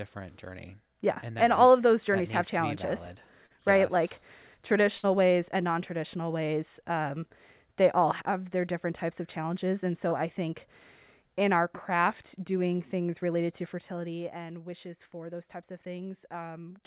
different journey. Yeah. And, and all of those journeys have challenges. Right? Yes. Like traditional ways and non-traditional ways. Um, they all have their different types of challenges and so I think in our craft doing things related to fertility and wishes for those types of things um,